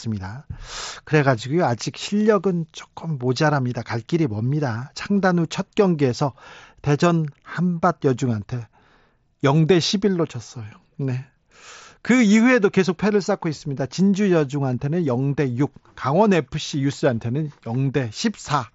그래가지고요, 아직 실력은 조금 모자랍니다. 갈 길이 멉니다. 창단 후 첫 경기에서 대전 한밭 여중한테 0대 11로 쳤어요. 네. 그 이후에도 계속 패를 쌓고 있습니다. 진주 여중한테는 0대 6, 강원 FC 유스한테는 0대 14.